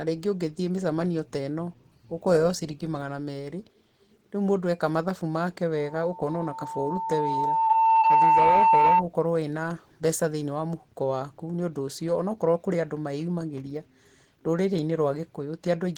rĩngĩ ũngĩthii mĩcemanio ta ĩno ũkũheo ciringi magana meri, rĩu mũndũ eka mathabu make wega ũkona kaba ũrũte wĩra na thutha wa ũhoro ũgũkorwo wĩna mbeca thĩinĩ wa mũhuko waku nĩ ũndũ ũcio kũrĩ andũ meũmagĩrĩa rũrĩinĩ rwa gĩkũyũ tĩ andũ aingĩ